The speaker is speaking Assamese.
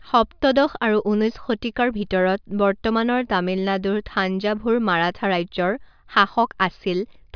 সপ্তদশ আৰু ঊনৈছ শতিকাৰ ভিতৰত বৰ্তমানৰ তামিলনাডুৰ থাঞ্জাভুৰ মাৰাঠা ৰাজ্যৰ শাসক আছিল